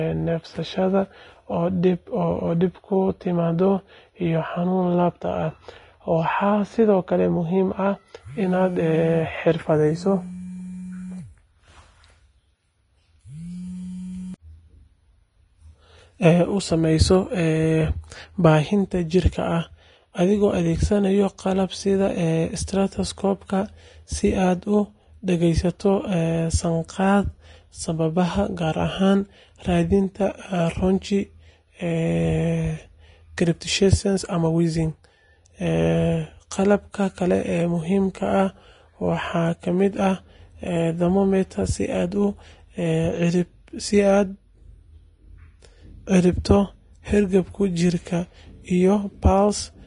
neefsashada oo dhib ku timaada, iyo xanuun laabta ah. Waxaa sidoo kale muhiim ah inaad si xirfadeysan u samayso baadhitaan jirka ah, adigoo adeegsanaya qalab sida istethoscope-ka si aad u dhagaysto sanqadha sambabada, gaar ahaan raadinta rhonchi, crepitations ama wheezing. Qalabka kale ee muhiimka ah waxaa ka mid ah thermometer si aad u cabirto heerkulka jirka, iyo pulse